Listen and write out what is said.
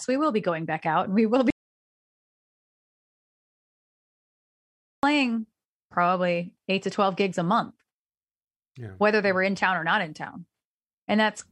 we will be going back out and we will be playing probably eight to 12 gigs a month, yeah. whether they were in town or not in town. And that's